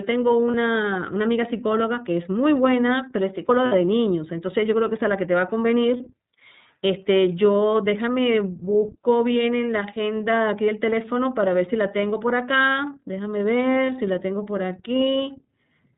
tengo una, una amiga psicóloga que es muy buena, pero es psicóloga de niños. Entonces yo creo que esa es la que te va a convenir Este, yo déjame, busco bien en la agenda aquí del teléfono para ver si la tengo por acá. Déjame ver si la tengo por aquí.